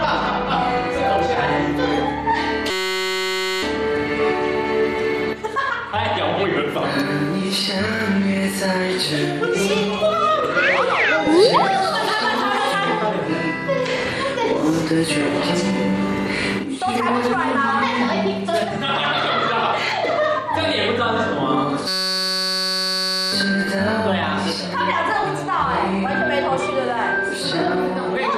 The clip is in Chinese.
不行！都的不知道，你对啊，他们俩真的不知道哎，完全没头绪，对不对？可以